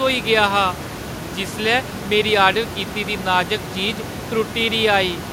होई गेआ हा जिसलै मेरी आर्डर कीती दी नाजक चीज त्रुट्टी दी आई।